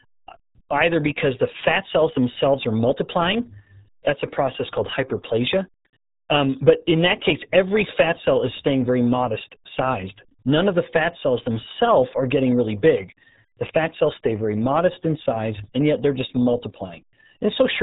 either because the fat cells themselves are multiplying, that's a process called hyperplasia, um, but in that case, every fat cell is staying very modest sized. None of the fat cells themselves are getting really big. The fat cells stay very modest in size, and yet they're just multiplying. And so, sure